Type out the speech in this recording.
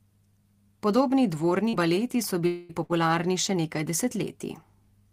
Podobni dvorni baleti so popularni še nekaj desetletij.